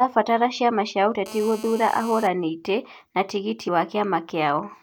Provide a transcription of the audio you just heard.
ũrabatara ciama cia ũteti gũthuura ahũranĩri itĩ na tigiti wa kĩama kiao,